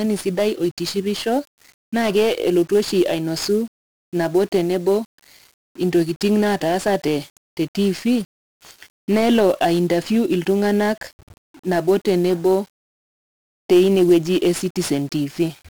sidai otishipisho, naake elotu oshi ainosu nabo te nabo intokitin nataasate te TV nelo ai interview iltung'ana nabo te nabo teine wueji e Citizen TV.